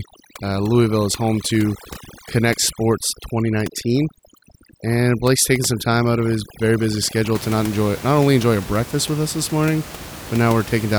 Uh, Louisville is home to Connect Sports 2019. And Blake's taking some time out of his very busy schedule to not enjoy not only enjoy a breakfast with us this morning, but now we're taking down